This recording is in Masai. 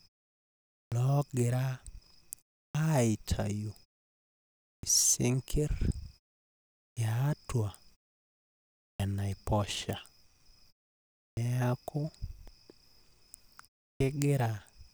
logira aitayu isinkir tiatua enaiposha, neaku kegira